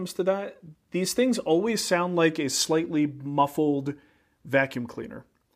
comes to that. These things always sound like a slightly muffled vacuum cleaner.